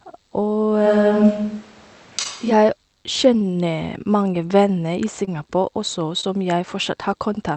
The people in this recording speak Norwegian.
Og jeg kjenner mange venner i Singapore også, som jeg fortsatt har kontakt